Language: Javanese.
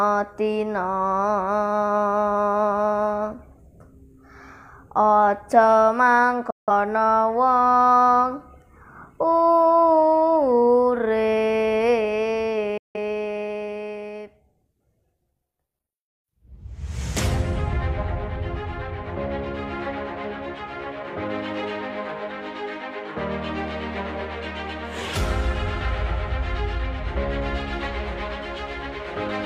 tina aja wong Oh.